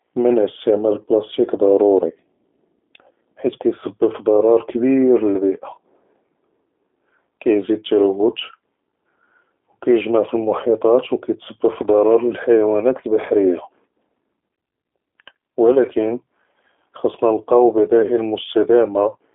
מֻנְע אִסְתִעְמَال אֶלְפְּלַאסְטִיק דַּרּוּרִי חֵית כּיִסַבַּב פִּי דַרַאר כְּבִיר לֶלְבִּיֵא, כִּיזִיד אֶלְתַּלַוּת וּכִיַגְמַע פִּי אֶלְמֻחַיָּט וּכִיתַסַבַּב פִּי דַרַאר לֶלְחַיַונַאת אֶלְבַּחַרִיָּה, וּלָקִין חַאסְנַא נְלְקַאו בַּדָאִיל מֻסְתַמַּרָה